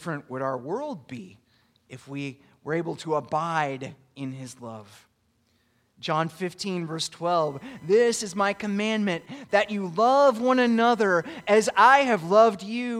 different would our world be if we were able to abide in His love? John 15, verse 12. This is my commandment that you love one another as I have loved you.